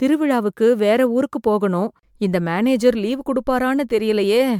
திருவிழாவுக்கு வேற ஊருக்கு போகனும் இந்த மேனேஜர் லீவ் கொடுப்பாரான்னு தெரியலையே